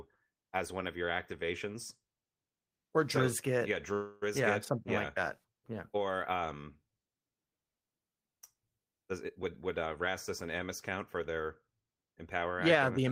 as one of your activations. Or Drizzt. yeah, Drizzt. Yeah, something yeah. like that. Yeah. Or um does it, would would uh, Rastus and Ammis count for their Empower Yeah, the